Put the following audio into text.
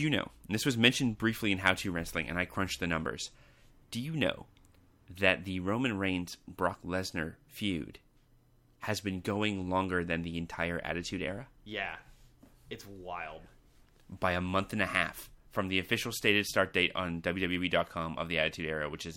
you know, this was mentioned briefly in How to Wrestling, and I crunched the numbers. Do you know that the Roman Reigns Brock Lesnar feud has been going longer than the entire Attitude Era? Yeah. It's wild. By a month and a half from the official stated start date on WWE.com of the Attitude Era, which is